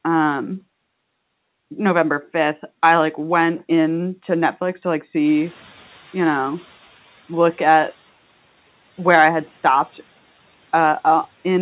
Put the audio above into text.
um November 5th, I like went into Netflix to like see, you know, look at where I had stopped uh, uh in